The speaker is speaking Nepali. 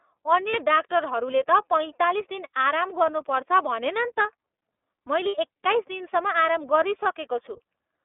अन्य डाक्टरहरूले त पैँतालिस दिन आराम गर्नुपर्छ भनेनन् त! मैले एक्काइस दिनसम्म आराम गरिसकेको छु